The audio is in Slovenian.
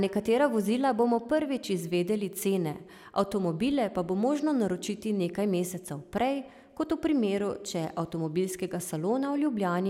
nekatera vozila bomo prvič izvedeli cene, avtomobile pa bo možno naročiti nekaj mesecev prej, kot v primeru, če avtomobilskega salona v Ljubljani